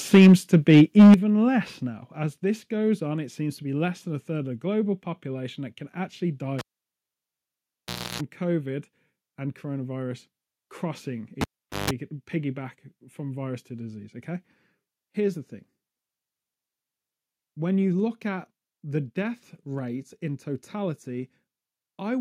seems to be even less now. As this goes on, it seems to be less than a third of the global population that can actually die COVID and coronavirus crossing piggyback from virus to disease, okay? Here's the thing when you look at the death rate in totality I